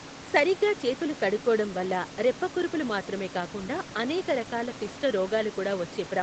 సరిగ్గా చేతులు కడుక్కోవడం వల్ల రెప్పకురుపులు మాత్రమే కాకుండా అనేక రకాల తిష్ట రోగాలు కూడా వచ్చే